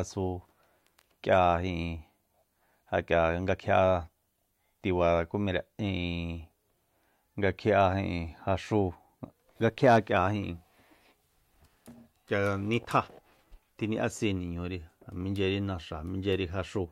k'ia ijin ja k'ia nga kjin'a tiba kúm'íre ijin nga kji'a jaxúu nga kji'a k'ia ijin k'ia nitjáa ni'asi niñuri minchyeri naxa minchyeri jaxúu